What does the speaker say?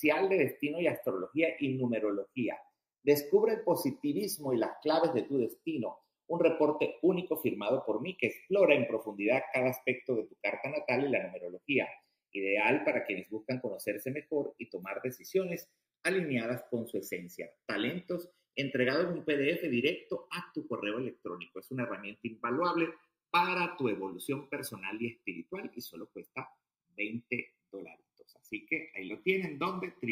de destino y astrología y numerología, descubre el positivismo y las claves de tu destino, un reporte único firmado por mí que explora en profundidad cada aspecto de tu carta natal y la numerología, ideal para quienes buscan conocerse mejor y tomar decisiones alineadas con su esencia, talentos, entregado en un PDF directo a tu correo electrónico. Es una herramienta invaluable para tu evolución personal y espiritual y solo cuesta 20 dólares. Así que ahí lo tienen, donde